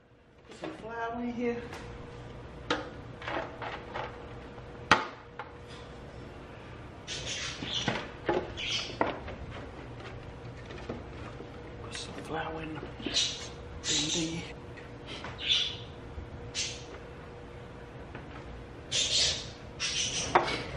out of here.